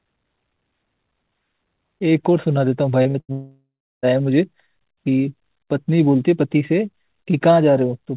एक और सुना देता हूँ भाई मैं तुमको आया मुझे कि पत्नी बोलती है पति से कि कहाँ जा रहे हो तो